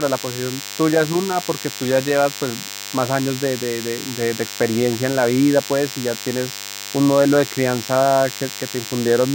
la posición tuya es una porque tú ya llevas pues más años de, de, de, de- de experiencia en la vida, pues, y ya tienes un modelo de crianza que, que te infundieron